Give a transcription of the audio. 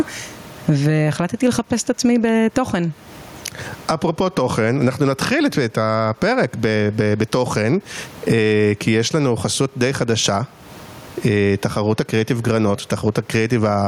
והחלטתי לחפש את עצמי בתוכן. אפרופו תוכן, אנחנו נתחיל את, הפרק בתוכן, אה, כי יש לנו חסות די חדשה, אה, תחרות הקריאיטיב גרנות, תחרות הקריאיטיב